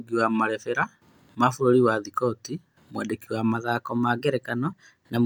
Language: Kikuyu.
wa marebera wa bũrũri wa Thikoti, mwandĩki wa mathako ma ngerekano na